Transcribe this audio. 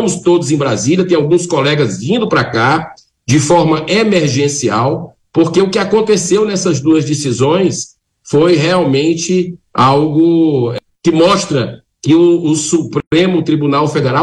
todos em Brasília, tem alguns colegas vindo para cá de forma emergencial, porque o que aconteceu nessas duas decisões foi realmente algo é, que mostra que o, o Supremo Tribunal Federal